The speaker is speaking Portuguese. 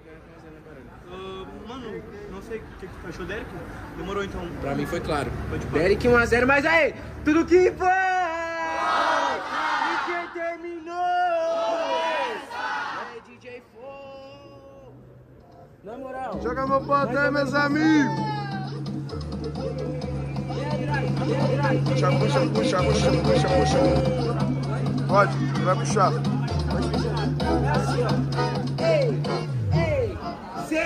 Ah, mano, não sei o que, tu achou, Derek? Demorou então. Pra mim foi claro. Pode Derek 1x0, mas aí, tudo que foi! E quem terminou? É DJ Fo! Na moral. Joga meu poder, meus amigos! Puxa, puxa, puxa, puxa. Pode, vai puxar. puxar. É assim, ó. Ei!